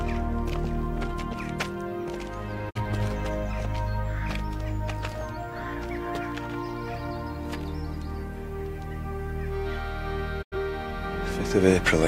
5th of April